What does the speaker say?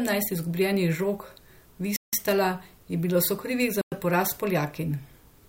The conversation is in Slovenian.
Sedemnajst izgubljenih žog Vistala je bilo sokrivih za poraz Poljakinj.